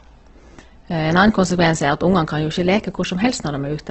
En annen konsekvens er at ungene kan jo ikke leke hvor som helst når dem er ute.